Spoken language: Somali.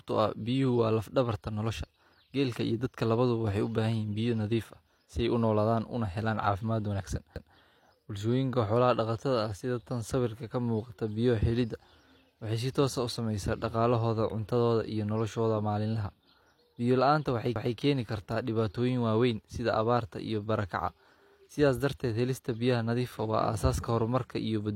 ah biyuu waa la dhabarta nolosha. Geellka iyo dadka labadu waxay u baahanyihiin biyo nadiif ah si ay u noolaadaan una helaan caafimaad wanaagsan. Bulshooyinka xawla dhagataaga sida tan sawirka ka muuqata biyo xillida. Wixii jitoosa u samaysa dhaqaalahooda, cuntadooda iyo noloshahooda maalinlaha. Biyul aanta waxay keeni kartaa dhibaatooyin waaweyn sida abbaarta iyo barakaca. Si aas darted helista biyaha nadiifa waa aasaaska horumarka iyo